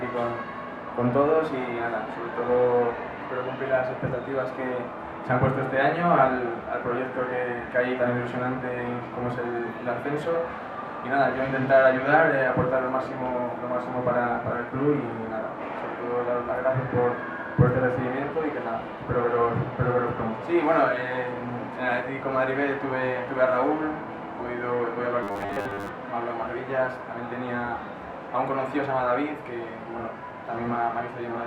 con, con, todos y nada, sobre todo espero cumplir las expectativas que se han puesto este año al, al proyecto que, que, hay tan ilusionante como es el, ascenso y nada, yo intentar ayudar, eh, aportar lo máximo, lo máximo para, para el club y nada, sobre todo dar las gracias por, por este recibimiento y que nada, espero que los, Sí, bueno, eh, en el Atlético Madrid tuve, tuve a Raúl, he he podido hablar con él, Pablo Maravillas, también tenía a un conocido llama David, que también me ha, visto en